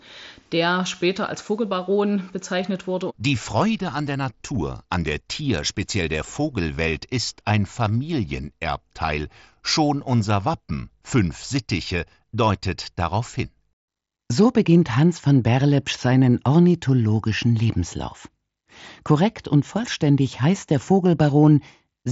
der später als Vogelbaron bezeichnet wurde. Die Freude an der Natur, an der Tier, speziell der Vogelwelt, ist ein Familienerbteil. Schon unser Wappen, fünf Sittiche, deutet darauf hin. So beginnt Hans von Berlepsch seinen ornithologischen Lebenslauf. Korrekt und vollständig heißt der Vogelbaron